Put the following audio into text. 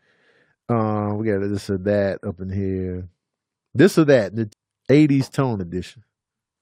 Uh, we got this or that up in here. This or that, Nintendo 80s tone edition.